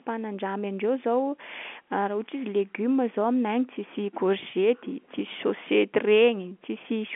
ampanandramy andreo zao, raha ohatry izy legioma zao aminay any tsisy courgette i, tsisy sôsety regny, tsisy